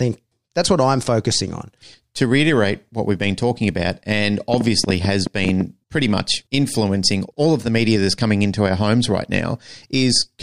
think that's what I'm focusing on. To reiterate what we've been talking about, and obviously has been pretty much influencing all of the media that's coming into our homes right now is